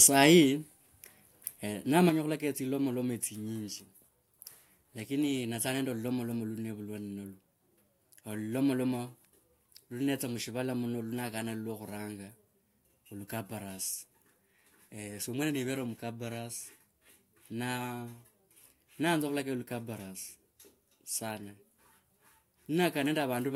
sahi namanya khulakaya tsilomotomo tsinyishi. Lakini natsa nende lulomolomo lwa nevulwa ninalwao olulomolamo lu netsa mushivala muno lu nakana nalwa lwa khuranga no lukabras esye nivere omukabras na nayanza khulakaya olukabras sana ninakana nende avandu